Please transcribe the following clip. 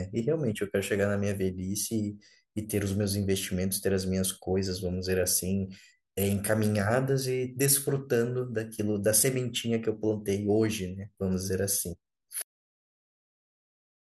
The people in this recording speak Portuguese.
E realmente eu quero chegar na minha velhice e, e ter os meus investimentos, ter as minhas coisas, vamos dizer assim, eh, encaminhadas e desfrutando daquilo, da sementinha que eu plantei hoje, né? Vamos dizer assim.